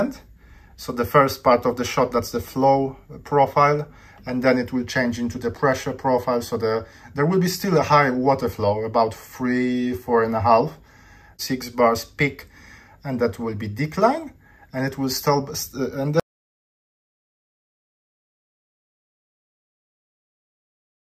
So the first part of the shot, that's the flow profile and then it will change into the pressure profile. So the, there will be still a high water flow, about three, four and a half, six bars peak, and that will be decline. And it will still, uh, and that,